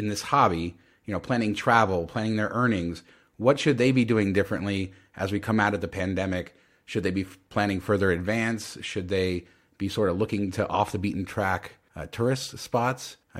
in this hobby you know planning travel planning their earnings what should they be doing differently as we come out of the pandemic should they be planning further advance should they be sort of looking to off the beaten track uh, tourist spots? I